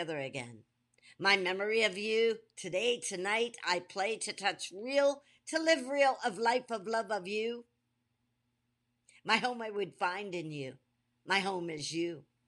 again. My memory of you today, tonight, I play to touch real, to live real of life of love of you. My home I would find in you. My home is you.